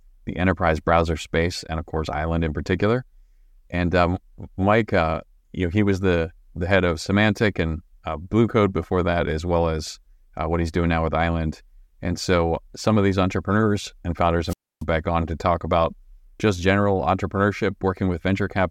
the enterprise browser space, and of course Island in particular. And um, Mike, uh, you know, he was the the head of Symantec and uh, Blue Coat before that, as well as uh, what he's doing now with Island. And so, some of these entrepreneurs and founders back on to talk about just general entrepreneurship, working with venture